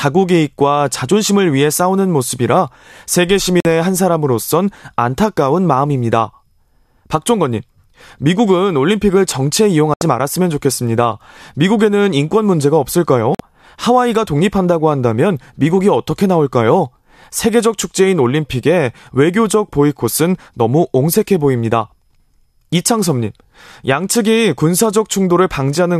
자국 이익과 자존심을 위해 싸우는 모습이라 세계 시민의 한 사람으로선 안타까운 마음입니다. 박종건님. 미국은 올림픽을 정치에 이용하지 말았으면 좋겠습니다. 미국에는 인권 문제가 없을까요? 하와이가 독립한다고 한다면 미국이 어떻게 나올까요? 세계적 축제인 올림픽에 외교적 보이콧은 너무 옹색해 보입니다. 이창섭님, 양측이 군사적 충돌을 방지하는